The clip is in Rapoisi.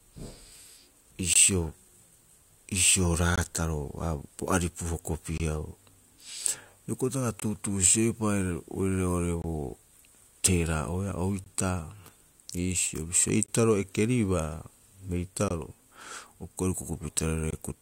iisio- iisio raataroo bo aripu hokopi; eau hioko'i ta aga tuutuusi'eupa oirare oo'ore bo teera'a'oea oitaa iisio bisio eitaroo ekeribaa eitaroo o koeruu kukupita roiraae